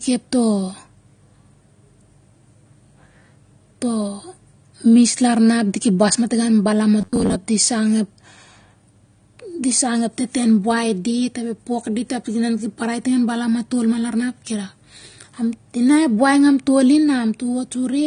kep to to mis larna ap diki bas ma tiga an balam matol ap di sag ep di sang ep teten buai dit ap ep pok dit ap ep dinan parai ting an balam matol ina larna ap kirak, ina ep buai ngamtoli na amto wot suri,